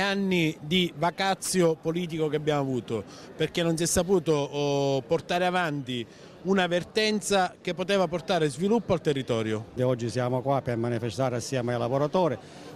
anni di vacazio politico che abbiamo avuto, perché non si è saputo oh, portare avanti una vertenza che poteva portare sviluppo al territorio. Oggi siamo qua per manifestare assieme ai lavoratori,